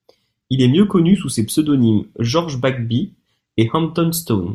Il est mieux connu sous ses pseudonymes George Bagby et Hampton Stone.